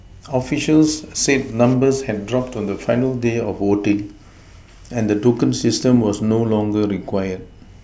officials said numbers had dropped on the final day of voting and the token system was no longer required